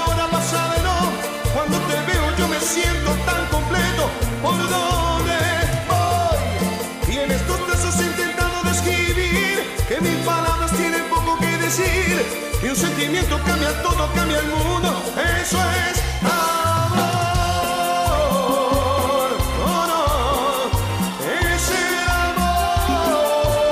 sentimiento cambia todo, cambia el mundo. Eso es amor. Oh no, es el amor.